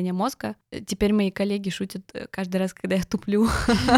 мозга. Э, теперь мои коллеги шутят э, каждый раз, когда я туплю.